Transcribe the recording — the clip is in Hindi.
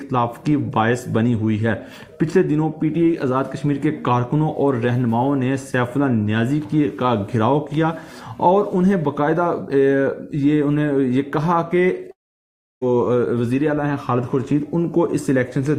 इख्तलाफ की बायस बनी हुई है पिछले दिनों P T I Azad Kashmir के कारकुनों और रहनुमाओं ने सैफुल्ला न्याजी की का घिराव किया और उन्हें बाकायदा ये उन्हें ये कहा कि वज़ी अल हैं खालद खुर्शीद उनको इस इलेक्शन से